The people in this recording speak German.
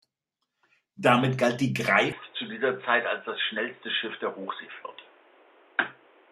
Damit galt die "Greif" zu dieser Zeit als das schnellste Schiff der Hochseeflotte.